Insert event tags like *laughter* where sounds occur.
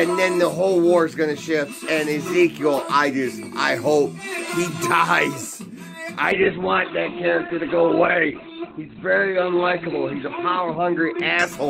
then the whole war is going to shift. And Ezekiel, I just, I hope he *laughs* dies. I just want that character to go away. He's very unlikable. He's a power hungry asshole.